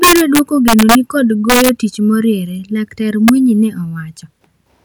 Abiro duoko genoni kod goyotich moriere." Laktar Mwinyi ne owacho.